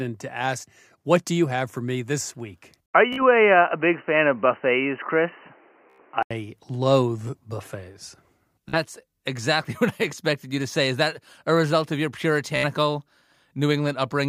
to ask, what do you have for me this week? Are you a uh, a big fan of buffets, Chris? I loathe buffets. That's exactly what I expected you to say. Is that a result of your puritanical New England upbringing?